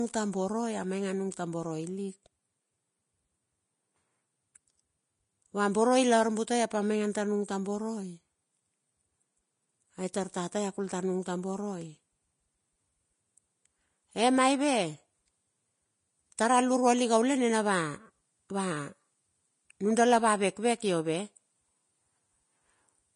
ta boroi, a maingai nung ta boroi lik. Wa boroi lar bute apa mainangan tar nung taboroi, aitar tata ia kul tar nung ta boroi. Emaive? Tur a luruai lik kaule nina va, va, nundala va vekvek iove.